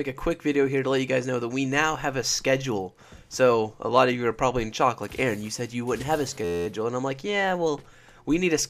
make a quick video here to let you guys know that we now have a schedule. So, a lot of you are probably in shock, like, Aaron, you said you wouldn't have a schedule. And I'm like, yeah, well, we need a